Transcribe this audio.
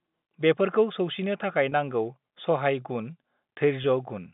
बेफोरखौ सौसिनो थाखाय नांगौ सहाय गुण धैर्यगुण